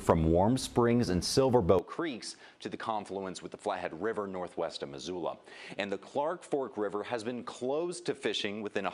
from Warm Springs and Silver Bow Creeks to the confluence with the Flathead River northwest of Missoula. And the Clark Fork River has been closed to fishing within